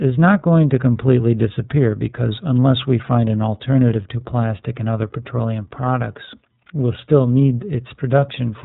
is not going to completely disappear because unless we find an alternative to plastic and other petroleum products, we'll still need its production for